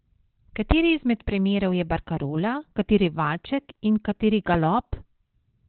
Kateri izmed primerov je barkarola, kateri valček in kateri galop?